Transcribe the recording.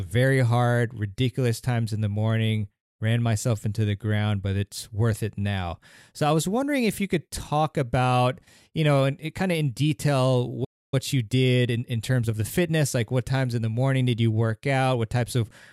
very hard, ridiculous times in the morning, ran myself into the ground, but it's worth it now. So I was wondering if you could talk about, you know, and kind of in detail what you did in, in terms of the fitness, like what times in the morning did you work out? What types of